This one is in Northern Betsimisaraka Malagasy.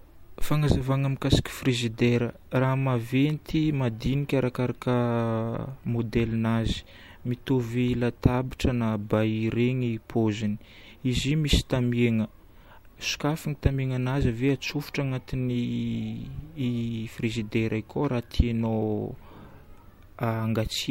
Fanazavagna mikasika frigidaire. Raha maventy, madinika, arakaraka môdelinazy. Mitovy latabatra na bahut regny paoziny. Izy io misy tamiana. Sokafana tamiananazy ave atsofotra agnatin'io frigidaire io koa raha tianao hangatsiaka,